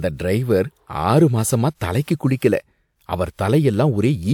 driver ஆறு மாசமா தலைக்கு குளிக்கல, அவர் தலையெல்லாம் ஒரே